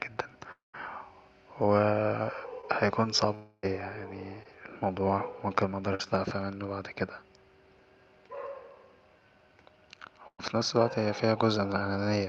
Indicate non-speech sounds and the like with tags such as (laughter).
جدا (hesitation) و (hesitation) هيكون صعب يعني الموضوع ممكن مقدرش أتعافى منه بعد كده وفي نفس الوقت هي فيها جزء من الأنانية